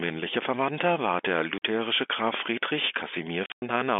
männlicher Verwandter war der lutherische Graf Friedrich Casimir von